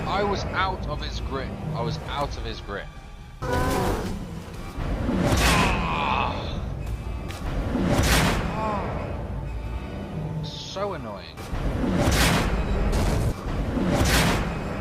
I was out of his grip. I was out of his grip. Ah. Ah. So annoying.